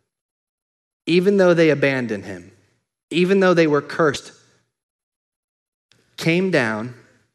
Even though they abandoned him, even though they were cursed, came down